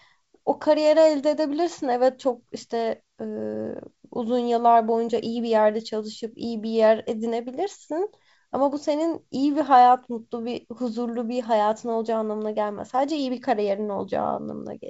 o kariyeri elde edebilirsin. Evet çok işte e, uzun yıllar boyunca iyi bir yerde çalışıp iyi bir yer edinebilirsin. Ama bu senin iyi bir hayat, mutlu bir, huzurlu bir hayatın olacağı anlamına gelmez. Sadece iyi bir kariyerin olacağı anlamına